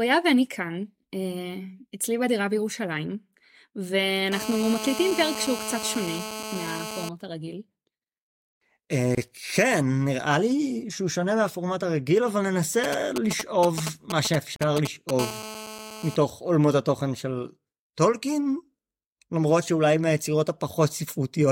אוריה ואני כאן, אה, אצלי בדירה בירושלים, ואנחנו מקליטים פרק שהוא קצת שונה מהפורמט הרגיל. אה, כן, נראה לי שהוא שונה מהפורמט הרגיל, אבל ננסה לשאוב מה שאפשר לשאוב מתוך עולמות התוכן של טולקין, למרות שאולי מהיצירות הפחות ספרותיות